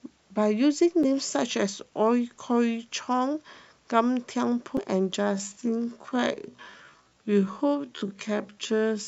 by using names such as Ooi Kok Chuen Gan Thiam Poh and Justin Quek we hope to capture